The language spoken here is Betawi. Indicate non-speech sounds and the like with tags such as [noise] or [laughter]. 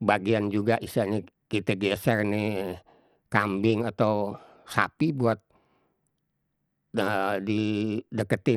bagian juga istilahnye kite geser nih kambing atau sapi buat [hesitation] dideketin